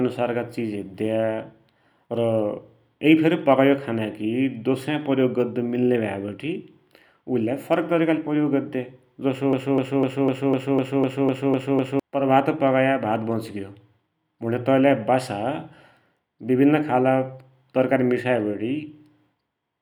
अन्सारका चिज हेद्या, र एक फेर पकायो खाना दोस्र्या प्रयोग गर्दु मिल्या भ्यावटी उइलाई फरक तरिकाले प्रयाग गद्या । तसो पर्भात पकायो भात बचिग्यो, भुण्या तैलाइ वासा विभिन्न खालका तरकारी मिसाइवटी